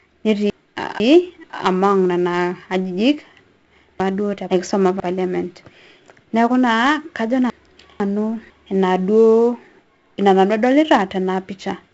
ketii esiana nena kajijik nekisuma opa duo Kajo nanu ina duo adolita tena pisha